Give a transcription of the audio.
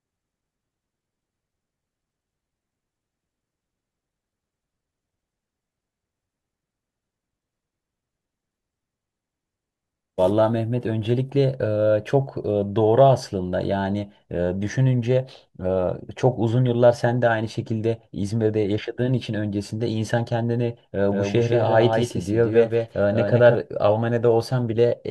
Vallahi Mehmet öncelikle e, çok e, doğru aslında yani e, düşününce e, çok uzun yıllar sen de aynı şekilde İzmir'de yaşadığın için öncesinde insan kendini e, bu şehre ait hissediyor ve e, ne kadar Almanya'da olsan bile